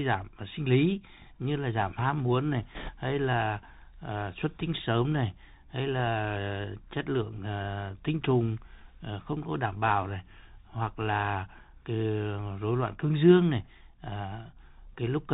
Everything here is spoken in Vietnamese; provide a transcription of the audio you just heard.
giảm sinh lý như là giảm ham muốn này hay là à, xuất tinh sớm này hay là chất lượng uh, tinh trùng uh, không có đảm bảo này hoặc là cái rối loạn cương dương này à, cái lúc